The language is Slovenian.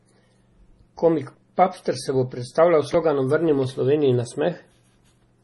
Komik Papster se bo predstavljal s sloganom Vrnimo Sloveniji nasmeh!